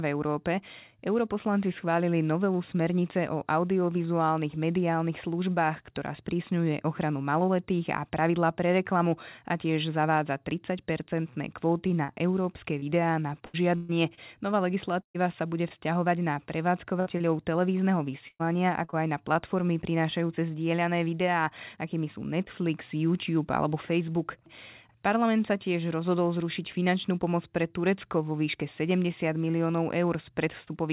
v Európe. Europoslanci schválili novelu smernice o audiovizuálnych mediálnych službách, ktorá sprísňuje ochranu maloletých a pravidla pre reklamu a tiež zavádza 30-percentné kvóty na európske videá na požiadanie. Nová legislatíva sa bude vzťahovať na prevádzkovateľov televízneho vysielania, ako aj na platformy prinášajúce zdieľané videá, akými sú Netflix, YouTube alebo Facebook. Parlament sa tiež rozhodol zrušiť finančnú pomoc pre Turecko vo výške 70 miliónov eur z predvstupových